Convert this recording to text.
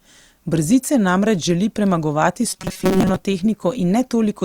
Brzice namreč želi premagovati s prefinjeno tehniko in ne toliko